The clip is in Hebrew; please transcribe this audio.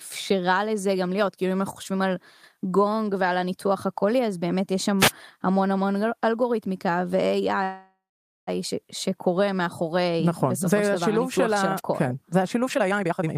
ואפשרה לזה גם להיות כאילו אם אנחנו חושבים על גונג ועל הניתוח הקולי אז באמת יש שם המון המון אלגוריתמיקה ו-AI שקורה מאחורי נכון, בסופו של דבר הניתוח של, ה... של הכל. כן, זה השילוב של ה-AI ביחד עם, עם